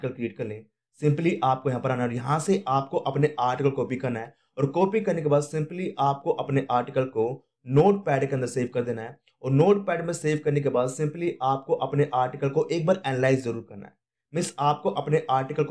create कर लें simply आपको यहां पर आना है यहां से आपको अपने आर्टिकल कॉपी करना है और कॉपी करने के बाद सिंपली आपको अपने आर्टिकल को नोट पैड के अंदर सेव कर देना है और नोट पैड में सेव करने के बाद सिंपली आपको अपने आर्टिकल को एक बार एनालाइज जरूर करना है मीन्स आपको अपने आर्टिकल को